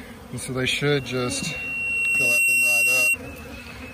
and so they should just fill that thing right up.